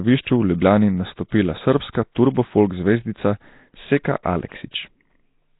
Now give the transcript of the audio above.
razstavišču v Ljubljani nastopila srbska turbo folk zvezdnica Seka Aleksić.